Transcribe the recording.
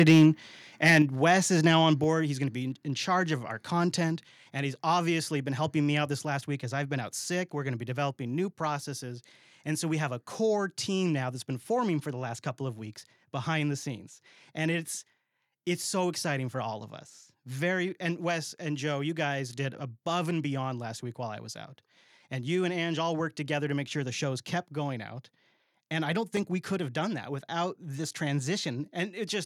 editing. And Wes is now on board. He's going to be in charge of our content. And he's obviously been helping me out this last week as I've been out sick. We're going to be developing new processes. And so we have a core team now that's been forming for the last couple of weeks behind the scenes. And it's it's so exciting for all of us. Very and Wes and Joe, you guys did above and beyond last week while I was out. And you and Ange all worked together to make sure the shows kept going out. And I don't think we could have done that without this transition. And it just